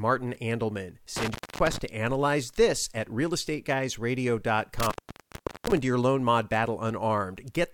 Martin Andelman. Send to analyze this at realestateguysradio.com. into your loan mod battle unarmed. Get